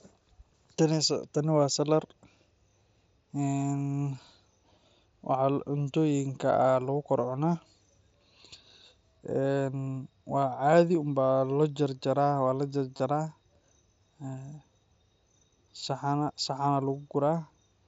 Tane se Tane wa salad ee waxa cuntoyinka a lagukor cuna een wa cadi on ba lojarjara, wa la jarjara ,een saxan aya lagugura,